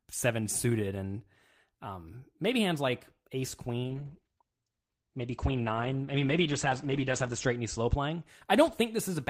seven suited, and um, maybe hands like Ace Queen, maybe Queen nine. I mean, maybe just has maybe does have the straight and he's slow playing. I don't think this is a